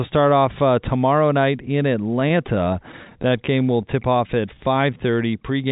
will start off uh, tomorrow night in Atlanta. That game will tip off at 5.30. Pre-game